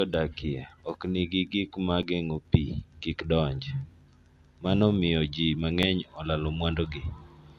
odakie ok nigi gik ma geng'o pi kik donj, mano miyo ji mang'eny olalo mwandugi.